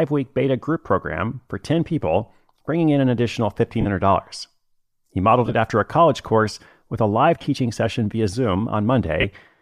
week beta group program for 10 people, bringing in an additional $1,500. He modeled it after a college course with a live teaching session via Zoom on Monday,